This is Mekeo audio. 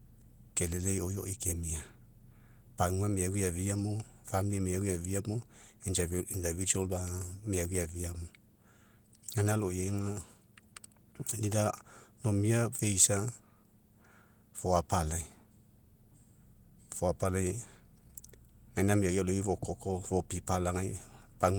kelele ioioi kemia. Pagua miau eafiamo, miau eafiamo, miau eafiamo. Gauna aloiai ga lomia feisa, foapalai, foapalai gaina miaui aloiai fokoko, fopipalagai,